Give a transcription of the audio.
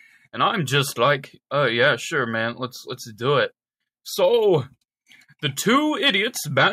And I'm just like, oh yeah, sure, man, let's let's do it. So the two idiots band